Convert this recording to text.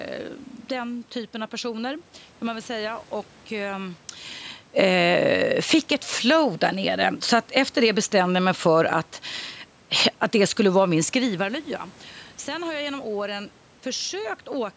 den typen av personer kan man väl säga. Och eh, eh, fick ett flow där nere. Så att efter det bestämde jag mig för att att det skulle vara min skrivarlya. Sen har jag genom åren försökt åka